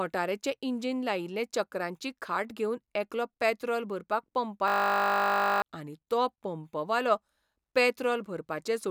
मोटारीचें engine लायिल्ली चक्रांची खाट घेवन एकलो पॅत्रॉल भरपाक पंपार आनी तो पंपवालो पॅत्रॉल भरपाचें